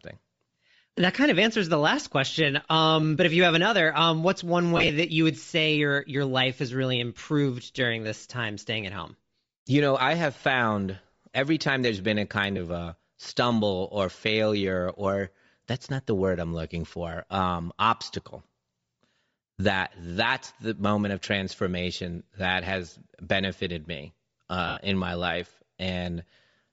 that kind of answers the last question. Um, but if you have another, um, what's one way that you would say your your life has really improved during this time staying at home? You know, I have found every time there's been a kind of a stumble or failure or that's not the word I'm looking for, um, obstacle. That that's the moment of transformation that has benefited me uh, in my life, and